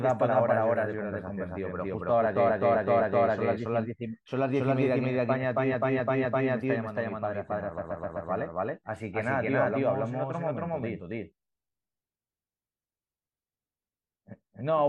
que esto da para horas y horas de conversación, tío. Pero justo ahora que son las diez y, son las diez y media aquí en España, tío, y me está llamando mi padre a cenar, ¿vale? Así que nada, tío, hablamos en otro momento, tío. No,